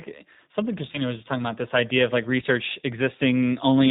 I, something Christina was just talking about this idea of like research existing only in